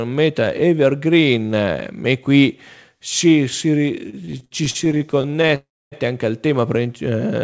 un meta evergreen eh, e qui si, si, ci si riconnette anche al tema pre, eh,